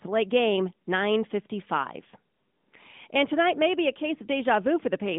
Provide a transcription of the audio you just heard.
a late game, 955. And tonight may be a case of deja vu for the